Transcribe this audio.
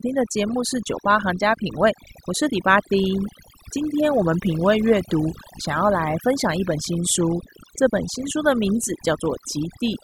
听的节目是九八行家品味，我是李巴丁。今天我们品味阅读，想要来分享一本新书。这本新书的名字叫做《极地